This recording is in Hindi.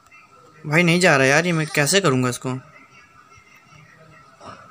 भाई नहीं जा रहा यार ये मैं कैसे करूँगा इसको